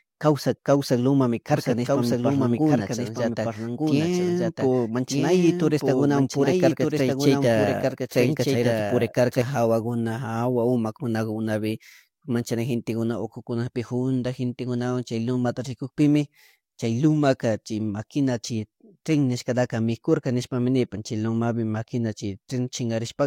Kawsa kawsa lomami karaknishpami parlakuna chashnallatak tiempo manchanay turiskuna purik karkayta chayta trenka chayllato puri karka hawakuna hawa humakunawan kunapi mancharegentekuna uku kunapi hunta gentekunawan chay lomaka rikkupimi chay lomaka chay maquinachi tren nishkatata mikurka nishapami nipan chay lomapi maquinachi tren chinkarishpaka